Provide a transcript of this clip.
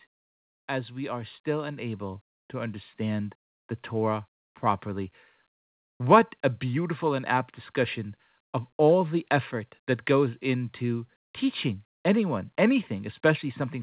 as we are still unable to understand the Torah properly. What a beautiful and apt discussion of all the effort that goes into teaching anyone anything, especially something